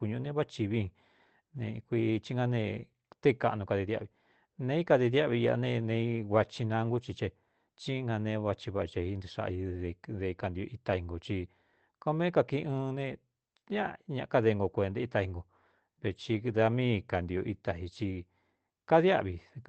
kuñūꞌu ne váachi vin ne kuiihi ngá ne té kaꞌnu kade diáꞌvi ne íkade diáꞌvi iꞌa nene i uachi nangú ci che chí nga ne vachi vaꞌa chēí ntɨ xaꞌa i de ikantio ita i ngō ci koo me é kakiꞌi ɨn ne ñaꞌ ñaa kade ngo kuēnta itá i ngo vechi da míi kantiꞌo ita i ci kadiáꞌvi d